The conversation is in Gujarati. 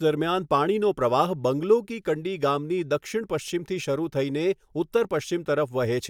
દરમિયાન પાણીનો પ્રવાહ બંગલો કી કંડી ગામની દક્ષિણ પશ્ચિમથી શરૂ થઈને ઉત્તર પશ્ચિમ તરફ વહે